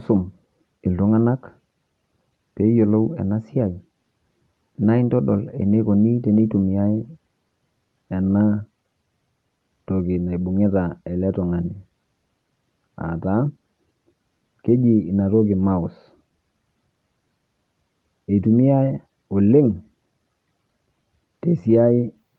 iltung'anak peeyolou ena siai naa intodol enikuni tenitumiai ena toki naibunkita ele tung'ani aa taa keji inatoki mouse. Itumiai oleng' te siai